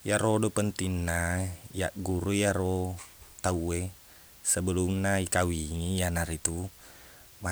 Iyarodo pentingna iyaqgurui iyaro tauwe sebelumna ikawingi iyana ritu